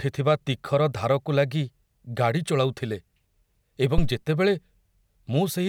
ଉଠିଥିବା ତିଖର ଧାରକୁ ଲାଗି ଗାଡ଼ି ଚଳାଉଥିଲେ, ଏବଂ ଯେତେବେଳେ ମୁଁ ସେହି